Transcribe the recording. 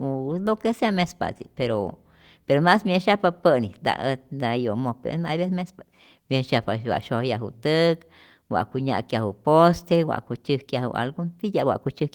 u lo que sea mespa'tzi, pero mas myesyajpa pä'ni nta ät nta yomosye, ät hay vece mespa't, myesyajpa wa syojyaju täk, wa'ku nya'kyaju poste, wa'ku tzyäjkyaju algun titya'p wa'ku tzyäjkyaju